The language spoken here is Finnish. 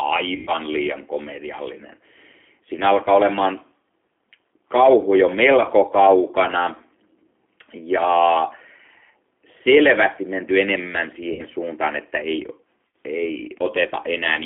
aivan liian komediallinen. Siinä alkaa olemaan kauhu jo melko kaukana ja selvästi menty enemmän siihen suuntaan, että ei, ei oteta enää